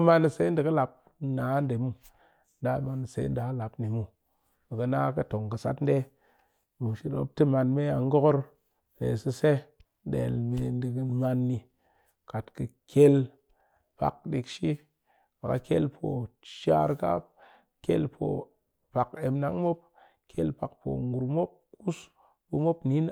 maan a se ɓe ɗi ka lap naa ndee muw, nɗi a maan se nɗi a lap ni muw ɓe ka nna ka tong ka sat ndee mushere mop te maan me a ngokor pe sise ɓe njel ndi ka maan ni. Kat ka kyel pak ɗik shi kat ka kyel po shar ka mop kyel po pak emnang mop kyel pak po ngurum mop kus ɓe mop nin